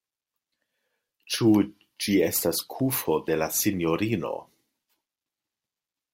Ĉu ĝi estas kufo de la sinjorino.